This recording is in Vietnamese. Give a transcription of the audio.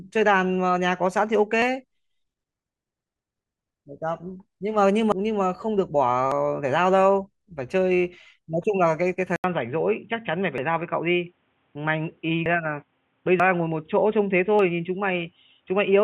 chơi đàn mà nhà có sẵn thì ok Bài tập nhưng mà nhưng mà nhưng mà không được bỏ thể thao đâu phải chơi nói chung là cái cái thời gian rảnh rỗi chắc chắn mày phải thể thao với cậu đi mày y ra là bây ra ngồi một chỗ trông thế thôi nhìn chúng mày chúng mày yếu